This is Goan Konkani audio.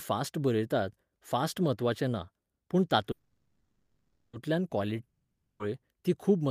फास्ट बरयतात, फास्ट म्हत्वाचें ना, पूण तातूंतल्यान कॉलिटी पळय, ती खूब